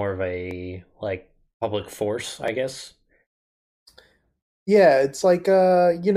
more of a like public force, I guess. Yeah, it's like uh, you